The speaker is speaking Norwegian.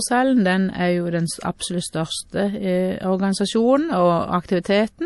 den er jo den s absolutt største organisasjonen og aktiviteten.